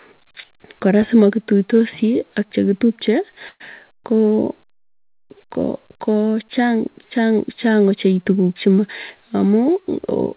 Kora simakituitosii ak chekitupche koo ko ko chang chang ochei tukuuk chema amuu,